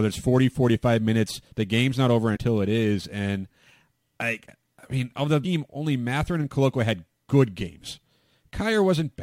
whether it's 40, 45 minutes, the game's not over until it is. And I, I mean, of the team, only Mathurin and Koloko had good games. Kier wasn't